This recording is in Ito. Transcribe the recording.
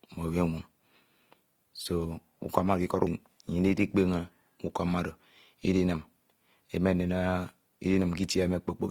mmowu enwoñ ukom oro k'iked oro nnyin idikpeñe ukom oro idinim emen ndin idinim k'itie emi kpokokpok